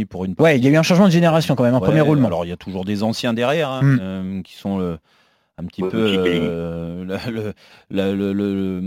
pour une... Ouais, il y a eu un changement de génération quand même, un premier roulement. Alors il y a toujours des anciens derrière, hein, hmm. qui sont un petit peu euh, le,